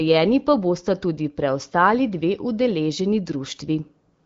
Nagrajeni pa bosta tudi preostali dve udeleženi društvi.